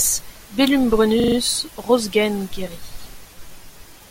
Bellubrunnus rothgaengeri.